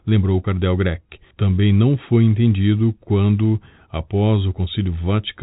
lembrou Cardel Grech. Também não foi entendido quando, após o Concílio Vaticano